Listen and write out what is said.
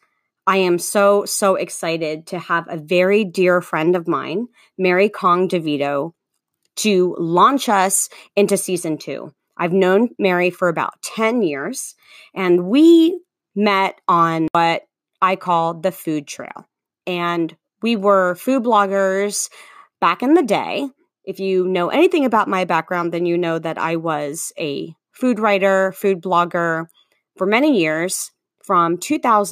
I am so, so excited to have a very dear friend of mine, Mary Kong DeVito, to launch us into season two. I've known Mary for about 10 years, and we met on what I call the food trail. And we were food bloggers back in the day, if you know anything about my background, then you know that I was a food writer, food blogger for many years from